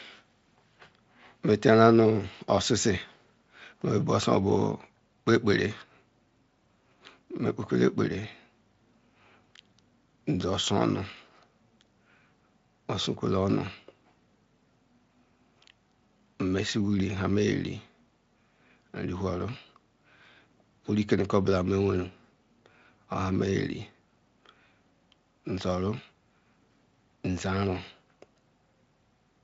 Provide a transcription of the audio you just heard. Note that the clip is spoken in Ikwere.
Metin yen nal nu osisi mbo sun kpa akpara mekpa kwe kpara nzen sum musu akwele onu mmesi wiri wiri ken nu kobola wenru n oha meri nzoro nzen aron